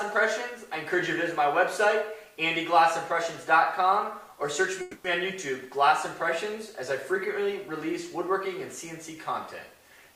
impressions, I encourage you to visit my website, andyglassimpressions.com, or search me on YouTube, Glass Impressions, as I frequently release woodworking and CNC content.